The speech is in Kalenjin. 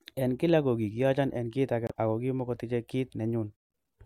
En kila ko kigiyochon en kit age ago kimotiche kit ne nenyun.